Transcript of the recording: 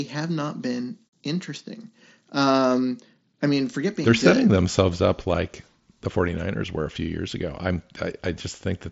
have not been interesting. Um, I mean, forget being. They're good. setting themselves up like the 49ers were a few years ago. I'm I, I just think that